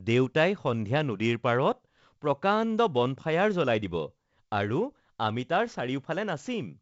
দেউতাই সন্ধিয়া নদীৰ পাৰত প্ৰকাণ্ড বনফায়াৰ জ্বলাই দিব আৰু আমি তাৰ চাৰিওফালে নাচিম।